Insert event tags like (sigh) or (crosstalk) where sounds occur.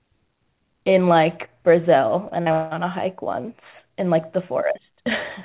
in like Brazil and I a hike once in like the forest. (laughs)